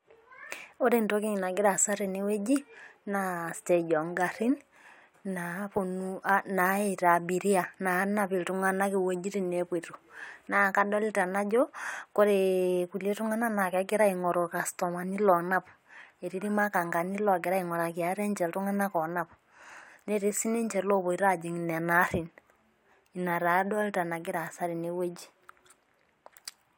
Ore entoki nagira aasa tene wueji naa siai oogarin. naayita abiria. naanap. iltunganak iwuejitin neepoito. naa kadolita najo ore. Kulie tunganak naa kegira aing'oru, ilkastomani, loonap. etii ilmakankani loogira ainguraki ate. ninche iltunganak onap. netii sii ninche iloopoito aajing nena arin. ina taa adolta nagira aasa tene wueji.